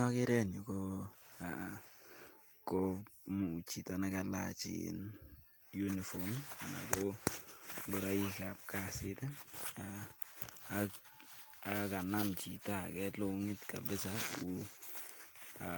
nokere en yu ko chito nekailach uniform anan ingoroik ab kasiit ii ak kanam chito age long'it kabiza